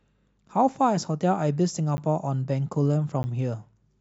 how far is Hotel Ibis Singapore On Bencoolen from here